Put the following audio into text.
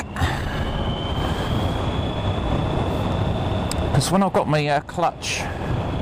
Because when I've got my uh, clutch